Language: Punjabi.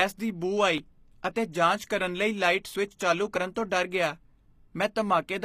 ਦੀ ਬੂ ਆਈ ਅਤੇ ਜਾਂਚ ਕਰਨ ਲਈ ਲਾਈਟ ਸਵਿੱਚ ਚਾਲੂ ਕਰਨ ਤੋਂ ਡਰ ਗਿਆ। ਮੈਂ ਧਮਾਕੇ